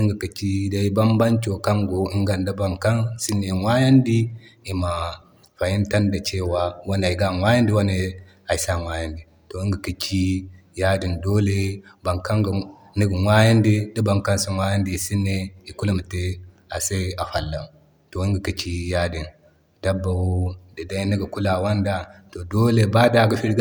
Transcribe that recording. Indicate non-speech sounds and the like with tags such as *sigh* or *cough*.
iga ka ci day banbanco kan go bankan ga ŋwayandi da bankan si ŋwayandi ima fahimci da cewa wane ga ŋwayandi wane a sa ŋwayandi. To iga kabci ya din dole bankan niga ŋwayandi dibbankan si ŋwayandi isi ne ikulu *unintelligible* ima te afollon To iga ka ci yaa din, dabba wo diday niga kulawan da to dole baday iga firgita